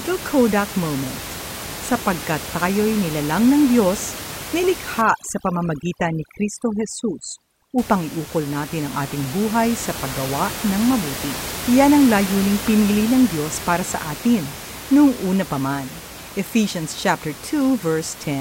Little Kodak Moment, sapagkat tayo'y nilalang ng Diyos, nilikha sa pamamagitan ni Kristo Jesus upang iukol natin ang ating buhay sa paggawa ng mabuti. Iyan ang layuning pinili ng Diyos para sa atin noong una pa man. Ephesians chapter 2 verse